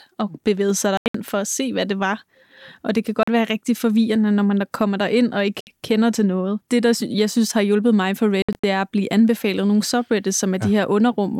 og bevæge sig derind for at se, hvad det var. Og det kan godt være rigtig forvirrende, når man kommer der ind og ikke kender til noget. Det, der jeg synes har hjulpet mig for Reddit, det er at blive anbefalet nogle subreddits, som er ja. de her underrum, hvor